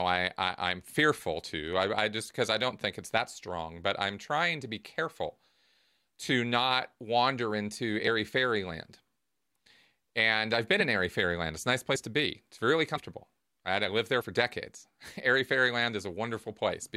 I, I am fearful too. I, I just because I don't think it's that strong, but I'm trying to be careful to not wander into airy fairyland. And I've been in airy fairyland. It's a nice place to be. It's really comfortable. Right? I lived there for decades. airy fairyland is a wonderful place